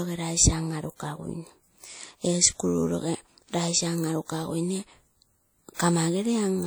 rice an arukamo ee, kama gere an